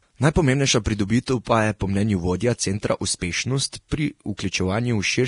Najpomembnejša pridobitev pa je po mnenju vodja centra uspešnost pri vključevanju v